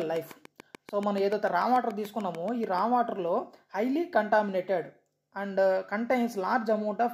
life so మనం ఏదైతే raw water తీసుకున్నామో ఈ రా వాటర్లో highly contaminated and contains large amount of